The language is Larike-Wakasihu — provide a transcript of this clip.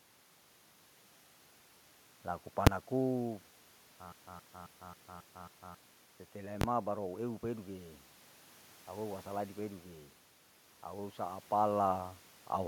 laku panakup setelah lemah baru eu peiduke, au ou wasaladi peiduke, au saa pala, au